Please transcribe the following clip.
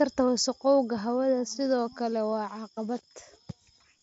Khatarta wasakhowga hawada sidoo kale waa caqabad.